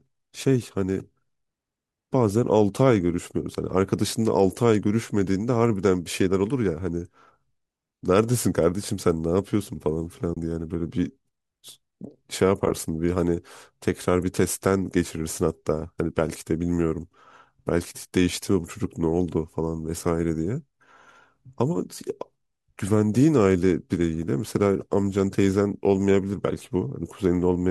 şey hani bazen 6 ay görüşmüyoruz. Hani arkadaşınla 6 ay görüşmediğinde harbiden bir şeyler olur ya hani neredesin kardeşim sen ne yapıyorsun falan filan diye yani böyle bir şey yaparsın bir hani tekrar bir testten geçirirsin hatta. Hani belki de bilmiyorum. Belki de değişti mi bu çocuk ne oldu falan vesaire diye. Ama güvendiğin aile bireyiyle mesela amcan teyzen olmayabilir belki bu. Hani kuzenin de